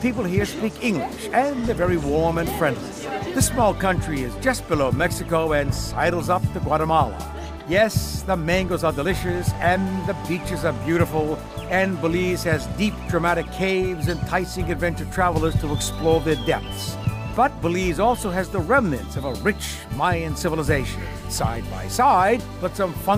people here speak English and they're very warm and friendly. This small country is just below Mexico and sidles up to Guatemala. Yes, the mangoes are delicious and the beaches are beautiful, and Belize has deep, dramatic caves enticing adventure travelers to explore their depths. But Belize also has the remnants of a rich Mayan civilization, side by side, but some funky